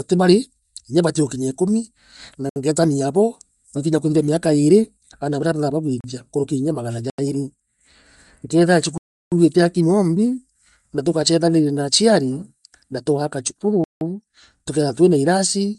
batiri inya batiukinya ikumi na ngeetania abo twikinya kuthiria miaka iiri aana baria bakeethira bagwitia kinya nkuruki ya magana jairi. Nkeethia cukuru itiaki nombi na tukateethaniria na aciari na tugaaka cukuru tukeethira ra twina irasi